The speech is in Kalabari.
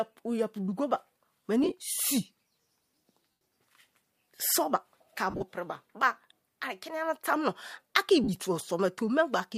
oyapu duga bu weni si̠ so̠ba ke̠ abu priba b̠a kini yana tamuno ake ibi tubo soma, tomi memba utie